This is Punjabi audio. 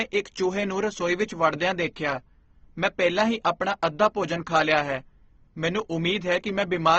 ਇੱਕ ਚੂਹੇ ਨੂੰ ਰਸੋਈ ਵਿੱਚ ਵੜਦਿਆਂ ਦੇਖਿਆ। ਮੈਂ ਪਹਿਲਾਂ ਹੀ ਆਪਣਾ ਅੱਧਾ ਭੋਜਨ ਖਾ ਲਿਆ ਹੈ। ਮੈਨੂੰ ਉਮੀਦ ਹੈ ਕਿ ਮੈਂ ਬਿਮਾਰ